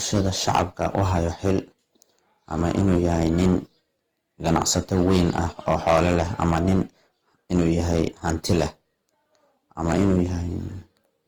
bulshadha shacabka uxayo xiil, ama inu yaxay nin qanacsata wen axx, o xoola lex, ama nin inu yaxay xoola lex.